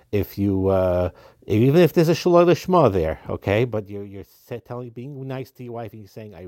if you uh, even if there's a shalom shma there, okay, but you're you're telling being nice to your wife and you're saying I